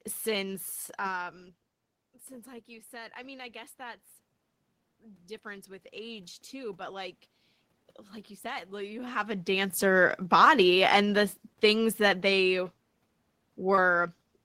since um since like you said, I mean, I guess that's difference with age too, but like like you said, you have a dancer body and the things that they were,